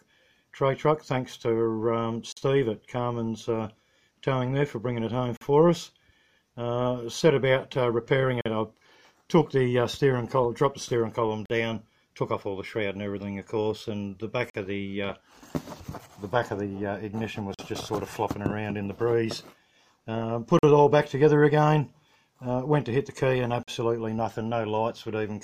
tray truck. Thanks to um, Steve at Carmen's uh, Towing there for bringing it home for us. Uh, set about uh, repairing it. I took the uh, steering column, dropped the steering column down, took off all the shroud and everything, of course, and the back of the uh, the back of the ignition was just sort of flopping around in the breeze. Um, put it all back together again. Uh, went to hit the key and absolutely nothing, no lights would even